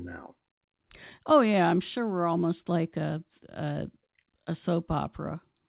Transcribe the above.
now?" Oh yeah, I'm sure we're almost like a a, a soap opera